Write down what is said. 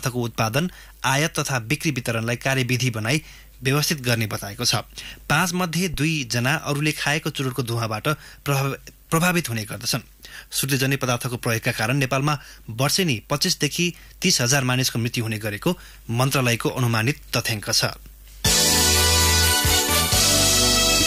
पदार्थको उत्पादन आयात तथा बिक्री वितरणलाई कार्यविधि बनाई व्यवस्थित गर्ने बताएको छ पाँच पाँचमध्ये दुईजना अरूले खाएको चुरोटको धुवाबाट प्रभाव प्रभावित हुने गर्दछन् सूर्यजन्य पदार्थको प्रयोगका कारण नेपालमा वर्षेनी पच्चिसदेखि तिस हजार मानिसको मृत्यु हुने गरेको मन्त्रालयको अनुमानित तथ्याङ्क छ